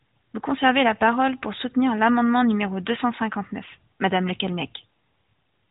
Vous conservez la parole pour soutenir l’amendement numéro deux cent cinquante-neuf, madame Le Callennec.